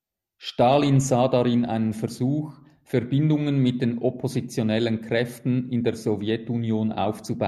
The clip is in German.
Stalin sah darin einen Versuch, Verbindungen mit den oppositionellen Kräften in der Sowjetunion